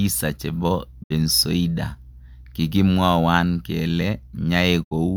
visa chepo Bensoida ," kikimwawan kele nyaekou